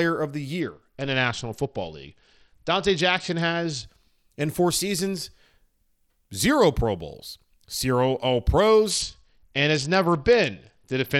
Player of the Year in the National Football League. Donte Jackson has, in four seasons, zero Pro Bowls, zero All Pros, and has never been the